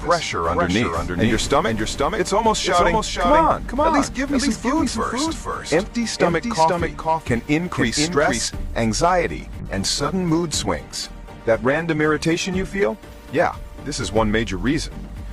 pressure underneath. And your stomach? It's almost shouting, come on, at least give me some food first. Empty stomach coffee can increase stress, anxiety, and sudden mood swings. That random irritation you feel? Yeah, this is one major reason.